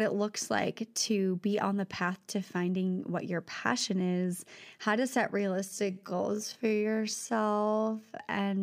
it looks like to be on the path to finding what your passion is, how to set realistic goals for yourself and